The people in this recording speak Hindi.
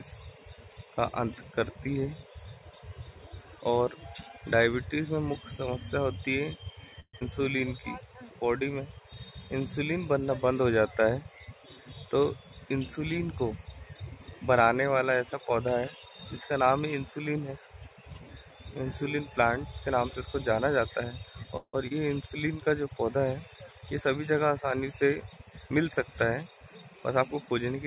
का अंत करती है और डायबिटीज़ में मुख्य समस्या होती है इंसुलिन की बॉडी में इंसुलिन बनना बंद हो जाता है तो इंसुलिन को बनाने वाला ऐसा पौधा है जिसका नाम ही इंसुलिन है इंसुलिन प्लांट के नाम से इसको जाना जाता है और ये इंसुलिन का जो पौधा है ये सभी जगह आसानी से मिल सकता है बस आपको खोजने की